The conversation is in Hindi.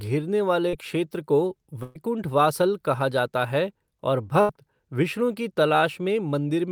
घेरने वाले क्षेत्र को वैकुंठ वासल कहा जाता है और भक्त विष्णु की तलाश में मंदिर